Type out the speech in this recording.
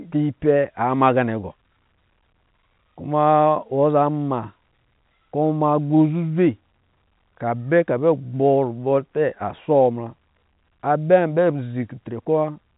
kɔ̄ yi pɛ ama ga nnɛ gɔ kuma wɔ za ma kɔ̄ ma yo zuzwe kabɛ ka be gbɔ rubɔ tɛ a sɔ muna, abɛ an bɛ zi kitrɛ kɔ wa